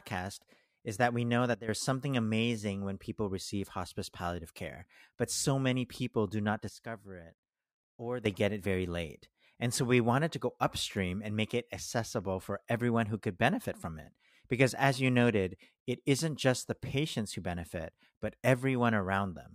podcast is that we know that there's something amazing when people receive hospice palliative care, but so many people do not discover it or they get it very late. And so we wanted to go upstream and make it accessible for everyone who could benefit from it. Because as you noted, it isn't just the patients who benefit, but everyone around them